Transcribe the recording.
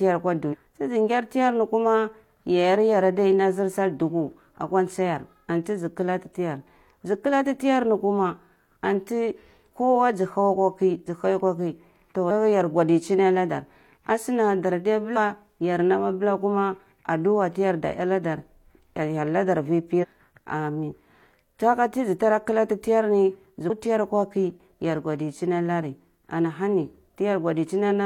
tiyar akwa dunya tizi ngar tiyar ni kuma yayar gar adeh nam zir sal zi duku akwa ntsa yar antu zi kala ti tiyar zi kalati tiyar ni kuma anti kowa zi hau akwa ki zi hau akwa ki jhu hau yar godichini ana dar asuna dar dai yuba weh yar nan abula kuma adua tiyar da ena dar ka hyel nadar ri pir amen saka ti zi kalati tiyar ni zi tiyar akwa ki yar godichini anar bi ana hani ti yar godichini anari